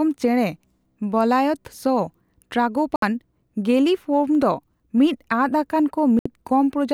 ᱪᱮᱬᱮ Blyth's tragopan, galliform ᱫᱚ ᱢᱤᱫ ᱟᱫᱽ ᱟᱠᱟᱱ ᱠᱚ ᱢᱤᱫ ᱠᱚᱢ ᱯᱨᱚᱡᱟᱛᱤ